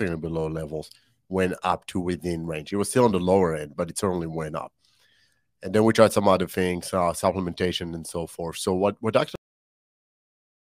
below levels, went up to within range. It was still on the lower end, but it certainly went up. And then we tried some other things, uh, supplementation and so forth. So what, what Dr.